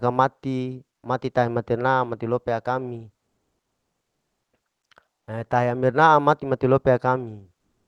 aka mati, mati taha, matir na'a, mati lope akami, tae amirna'a mati, mati lope akami,